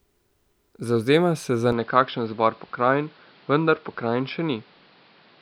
Zavzema se za nekakšen zbor pokrajin, vendar pokrajin še ni.